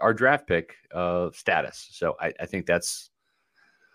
our draft pick uh, status. So I, I think that's